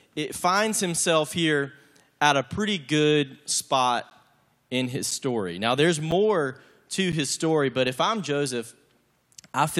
it finds himself here at a pretty good spot in his story. Now, there's more to his story, but if I'm Joseph, I feel